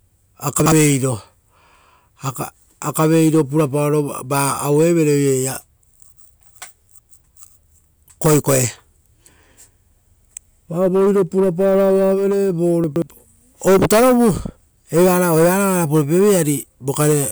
akaveiroo, akave iroo purapaoro va auevere oira eira koekoe. Voiro purapaoro avaovere, una ovutarovu, evara oara purapaeveira, eari